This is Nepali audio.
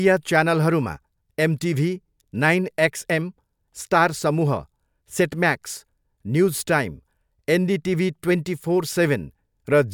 मिडिया च्यानलहरूमा एमटिभी, नाइन एक्सएम, स्टार समूह, Set Max, News Time, NDTV twenty four seven र